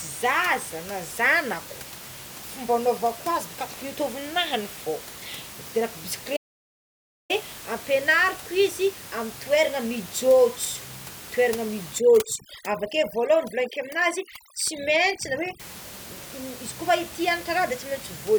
zaza na zanako fomba anaovako azy mitovy ninahany fô fogna de ividianako biskleta de ampianariko izy amy toerana mijôtso toerana mijôtso avekeo volagniko amign'azy tsy maintsy na oe izy koa tia ty raha de tsy maintsy